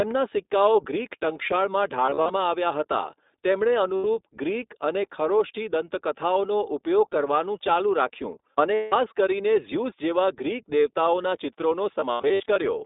તેમના સિક્કાઓ ગ્રીક ટંકશાળમાં ઢાળવામાં આવ્યા હતા, તેમણે અનુરૂપ ગ્રીક અને ખરોષ્ઠિ દંતકથાઓનો ઉપયોગ કરવાનું ચાલુ રાખ્યું અને ખાસ કરીને ઝ્યુસ જેવા ગ્રીક દેવતાઓના ચિત્રોનો સમાવેશ કર્યો.